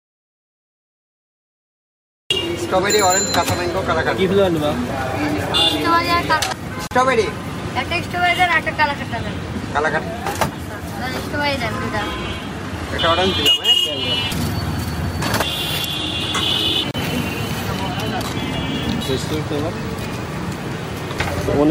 strawberry orange কাঁচা mango কালাকাট কি ফ্লেভার নেবা স্ট্রবেরি আর কাঁচা স্ট্রবেরি একটা স্ট্রবেরি আর একটা কালাকাট দেন কালাকাট স্ট্রবেরি দেন দাদা একটা অরেঞ্জ দিলাম হ্যাঁ